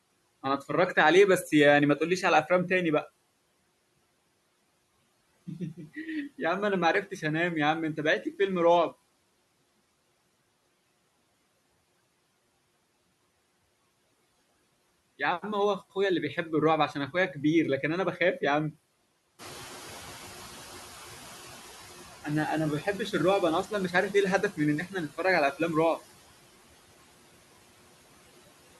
انا اتفرجت عليه بس يعني ما تقوليش على افلام تاني بقى يا عم انا ما عرفتش انام يا عم انت بعت لي فيلم رعب يا عم هو اخويا اللي بيحب الرعب عشان اخويا كبير لكن انا بخاف يا عم انا انا ما بحبش الرعب انا اصلا مش عارف ايه الهدف من ان احنا نتفرج على افلام رعب